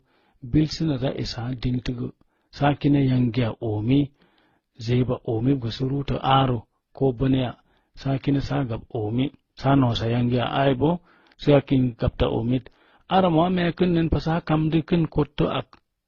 bil səna zaa eta dingt gə sə a kine yangiya o̱o̱mi zeeuwa o̱o̱migə si ruuto aarəu ko̱o̱ bənaya sə a gau omi sə a no̱o̱s yangi áái sə á kink gapta o̱o̱mit ara mo̱ áá mekənpa sə a kamkpinin ak